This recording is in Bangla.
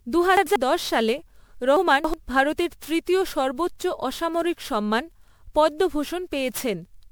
দু হাজার দশ সালে, রহমান ভারতের তৃতীয় সর্বোচ্চ অসামরিক সম্মান পদ্মভূষণ পেয়েছেন।